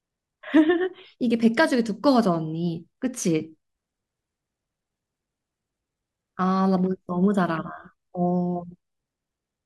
이게 백가죽이 두꺼워져, 언니. 그치? 아, 나 몸 너무 잘 알아. 어,